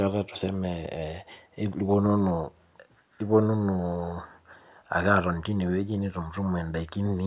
kata tuseme iponunu ake atoni tinewueji nitumtumu daikin